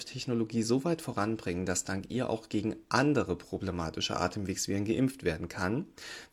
so weit voranbringen, dass dank ihr auch gegen andere problematische Atemwegsviren geimpft werden kann,